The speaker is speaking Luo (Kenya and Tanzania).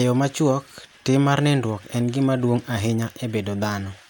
yo machuok : Tim mar nindruok en gima duong� ahinya e bedo dhano.